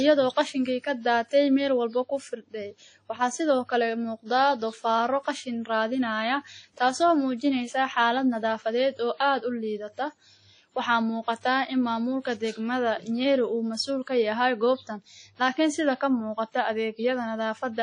iyadho qashinki kadate meel walbo kufirde waxaa sithokale muqdaa dofaro qashin radhinaya taso mujineysa xalad nadhafaded oo aad ulidata waxaa muqataa in mamulka degmaada nyeri u masul kayahay gobtan lakin sitha kamuqato adhegyada nadhafaada